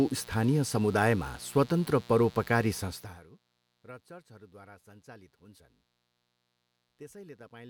स्थानीय समुदायमा स्वतन्त्र परोपकारी संस्थाहरू र चर्चहरूद्वारा सञ्चालित हुन्छन्, त्यसैले तपाईँले